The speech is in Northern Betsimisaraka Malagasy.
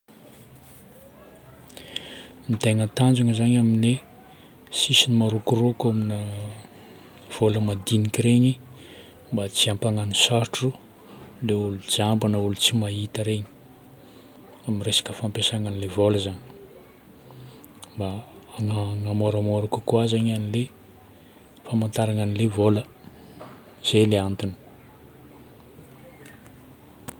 Ny tegna tanjona zagny amin'ny sisiny marokoroko amina vola madinika iregny, mba tsy hampagnanosarotro ilay olo jamba na olo tsy mahita iregny amin'ny resaka fampiasagna an'ilay vola zagny. Mba hagnamoramora kokoa zagny amin'ny famantarana an'ilay vola. Zay no antony.